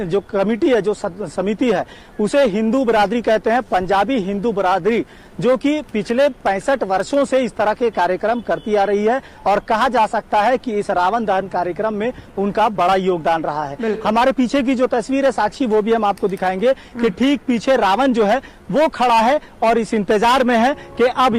जो कमिटी है जो समिति है उसे हिंदू बरादरी कहते हैं पंजाबी हिंदू बरादरी जो की पिछले पैंसठ वर्षो से इस तरह के कार्यक्रम करती आ रही है और कहा जा सकता है की इस रावण रावण दहन कार्यक्रम में उनका बड़ा योगदान रहा है हमारे पीछे की जो तस्वीर है साक्षी वो भी हम आपको दिखाएंगे कि हम्म। ठीक पीछे रावण जो है वो खड़ा है और इस इंतजार में है कि अब